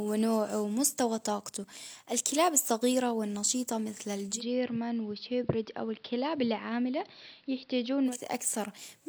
ونوعه، ومستوى طاقته. الكلاب الصغيرة والنشيطة مثل الجيرمان وشيبرت ،أو الكلاب العاملة يحتاجون وقت أكثر،